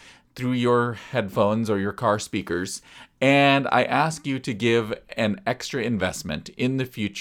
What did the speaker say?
through your headphones or your car speakers, and I ask you to give an extra investment in the future